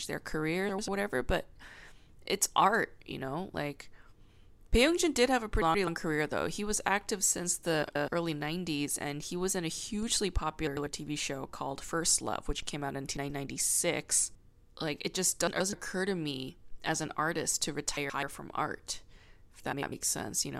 their careers or whatever, but it's art, you know? Like Baekhyunjin did have a pretty long career though. He was active since the early 90s and he was in a hugely popular TV show called First Love, which came out in 1996. Like it just doesn't occur to me as an artist to retire from art if that makes sense, you